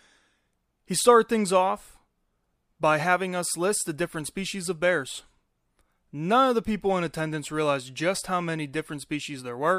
He started things off by having us list the different species of bears. None of the people in attendance realized just how many different species there were,